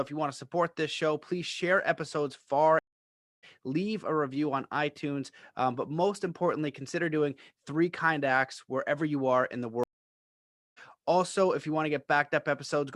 if you want to support this show, please share episodes far leave a review on iTunes, um, but most importantly, consider doing three kind acts wherever you are in the world Also, if you want to get backed up episodes,